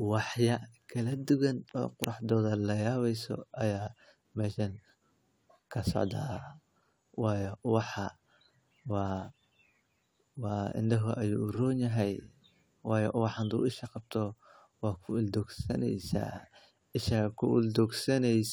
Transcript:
ubax qurux badan oo quruxdiisa la yaabeyso ayaa meesha ka socdaa. Waayo ubaxa indhaha ayuu u roon yahay, waayo ubaxa haddii uu isha qabto waa ku il doogsanaysaa. Isha ayaa ku il doogsanaysa,